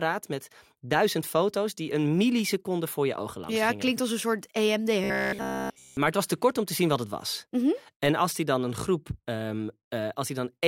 met duizend foto's die een milliseconde voor je ogen langs Ja, klinkt als een soort EMDR-therapie. Ja, maar het was te kort om te zien wat het was. Mhm. En als hij dan een groep, ehm, eh, als hij dan